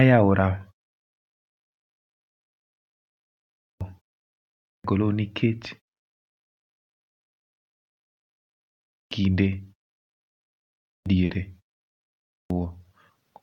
aora lu nikech manekinde diere luwo.